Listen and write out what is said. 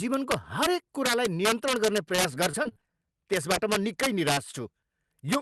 जीवनको हरेक कुरालाई नियन्त्रण गर्ने प्रयास गर्छन्, त्यसबाट म निकै निराश छु। यो